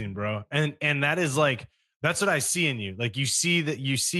bro. And and that is like that's what I see in you. Like you see that you see